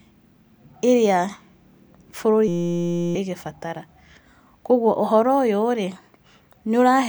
ĩrĩa bũrũri ũgĩbatara. Koguo ũhoro ũyũ nĩ ũrahe